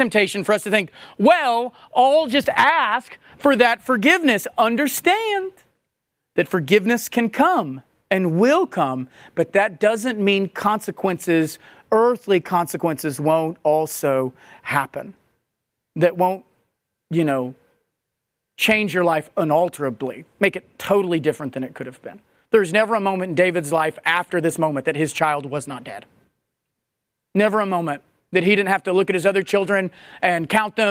temptation for us to think, well, I'll just ask for that forgiveness. Understand that forgiveness can come and will come, but that doesn't mean consequences, earthly consequences, won't also happen. That won't, you know, change your life unalterably, make it totally different than it could have been. There's never a moment in David's life after this moment that his child was not dead. Never a moment that he didn't have to look at his other children and count them